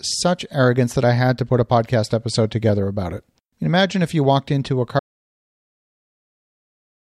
such arrogance that I had to put a podcast episode together about it. Imagine if you walked into a car